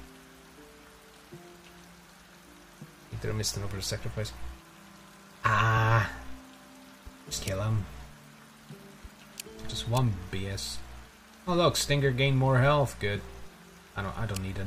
Did I miss another sacrifice? Ah! Just kill him. It's just one BS. Oh look, Stinger gained more health, good. I don't I don't need